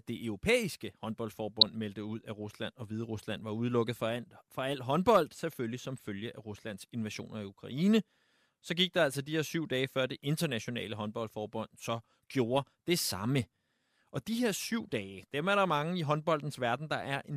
det europæiske håndboldforbund meldte ud, at Rusland og Hvide Rusland var udelukket for alt, for alt håndbold, selvfølgelig som følge af Ruslands invasion af Ukraine. Så gik der altså de her syv dage før det internationale håndboldforbund så gjorde det samme. Og de her syv dage, dem er der mange i håndboldens verden, der er en